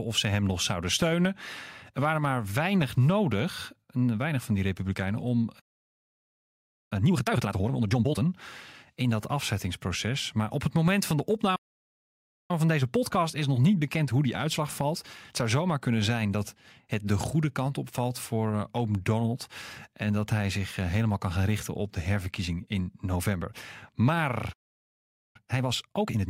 of ze hem nog zouden steunen. Er waren maar weinig nodig, weinig van die Republikeinen, om eh, nieuwe getuigen te laten horen, waaronder John Bolton in dat afzettingsproces. Maar op het moment van de opname van deze podcast is nog niet bekend hoe die uitslag valt. Het zou zomaar kunnen zijn dat het de goede kant op valt voor eh, oom Donald. En dat hij zich eh, helemaal kan gaan richten op de herverkiezing in november. Maar hij was ook in het